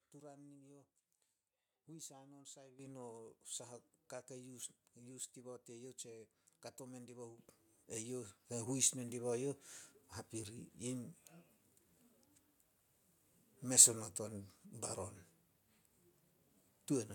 turan neyouh. Huis hanon sai bi no sahoka ke yus- yus dibao teyouh tse kato mendibao youh, hapiri. Mes onot on baron, tuan